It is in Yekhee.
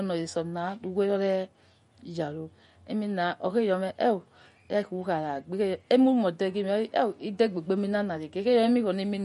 omaise so na lo uwele reyaro eh mieni oghe me reh! Emy moreghi mie oghe yema eh! Edebegbemina reghe eghe yori emi ma kho orleun